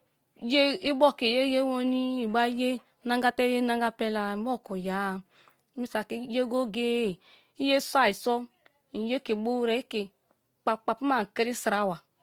ye i boke ye ye weni ba ye nanga te ye nanga pela-a, in bari oko ye- a mi saki ye go goye i ye so-ai so in ye ke bo wrer i ke kpap ' ma kiri s'ra wa